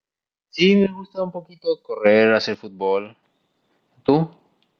Sí, me gusta un poquito correr, hacer fútbol. ¿Tú?